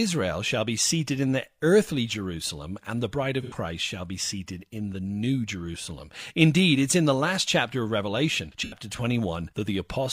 Israel shall be seated in the earthly Jerusalem, and the bride of Christ shall be seated in the new Jerusalem. Indeed, it's in the last chapter of Revelation, chapter 21, that the Apostle